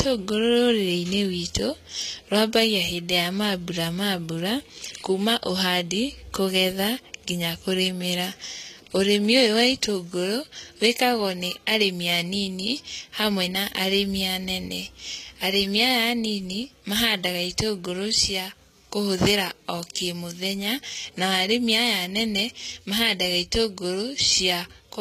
itũngũrũ rũrĩrĩ-inĩ rwitũ, rwambagia hĩndĩ ya mambura ma mbura, kuuma ũhandi, kũgetha nginya kũrĩmĩra. Ũrĩmi ũyũ wa itũngũrũ, wĩkagwo nĩ arĩmi anini hamwe na arĩmi anene. Arĩmi aya anini mahandaga itũngũrũ cia kũhũthĩra o kĩmũthenya, nao arĩmi aya anene, mahandaga itũngũrũ cia